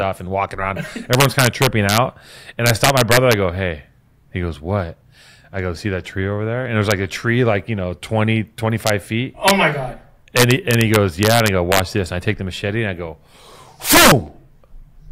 stuff and walking around. Everyone's kind of tripping out, and I stopped my brother. I go, "Hey," he goes, "What?" I go, "See that tree over there?" And it was like a tree, like you know, 20, 25 feet. Oh my god! And he and he goes, "Yeah," and I go, "Watch this." And I take the machete and I go, "Boom!"